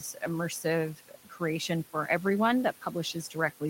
immersive creation for everyone that publishes directly